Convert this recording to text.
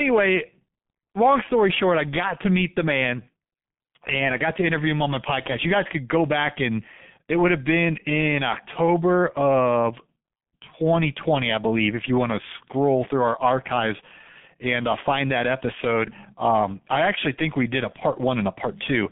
anyway, long story short, I got to meet the man and I got to interview him on my podcast. You guys could go back and it would have been in October of 2020, I believe, if you want to scroll through our archives and uh, find that episode. Um, I actually think we did a part one and a part two